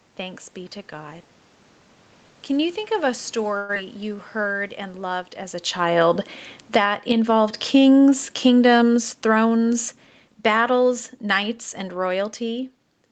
Thanks be to God. Can you think of a story you heard and loved as a child that involved kings, kingdoms, thrones, battles, knights, and royalty?